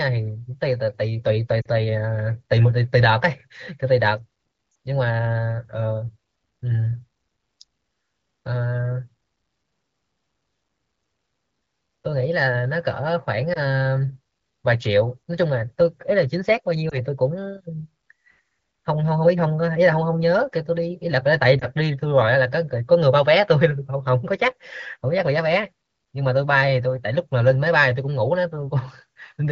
nha thì tùy tùy tùy tùy tùy tùy tùy, tùy, tùy, tùy đợt ấy cái tùy đợt nhưng mà ờ, ừ, ờ, tôi nghĩ là nó cỡ khoảng ờ, vài triệu nói chung là tôi ấy là chính xác bao nhiêu tôi cũng không không không biết không có- ý là không không nhớ kêu tôi đi ý là tại đợt đi tôi gọi là có người- có người bao vé tôi tôi không, không có chắc không có chắc về giá vé nhưng mà tôi bay thì tôi tại lúc mà lên máy bay thì tôi cũng ngủ đó tôi cũng, nên tôi